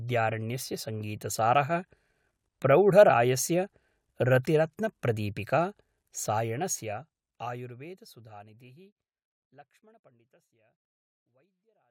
विद्यारण्यस्य संगीतसारः, प्रौढरायस्य रतिरत्नप्रदीपिका, सायणस्य आयुर्वेदसुधानिधिः, लक्ष्मणपण्डितस्य